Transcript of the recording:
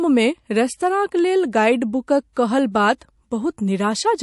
रोममे रेस्तराँक लेल गाइडबुकक कहल बात बहुत निराशाजनक